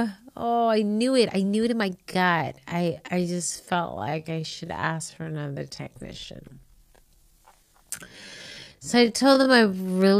Oh, I knew it. I knew it in my gut. I, I just felt like I should ask for another technician. So I told them I really